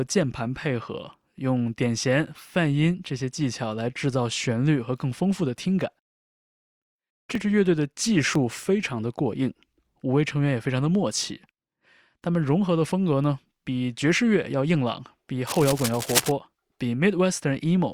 键盘配合，用点弦、泛音这些技巧来制造旋律和更丰富的听感。这支乐队的技术非常的过硬，五位成员也非常的默契。他们融合的风格呢？比爵士乐要硬朗，比后摇滚要活泼，比 Midwestern emo